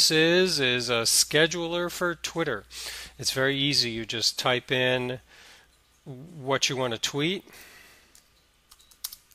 is is a scheduler for Twitter. It's very easy. You just type in what you want to tweet